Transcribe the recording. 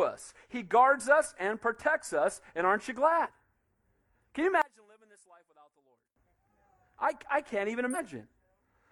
us. He guards us and protects us. And aren't you glad? Can you imagine living this life without the Lord? I, I can't even imagine.